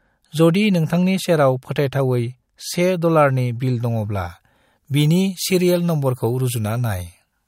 जदि नोंथांनि सेराव फोथायथावै से डॉलरनि बिल दङब्ला, बिनि सीरियेल नम्बरखौ रुजुना नाय।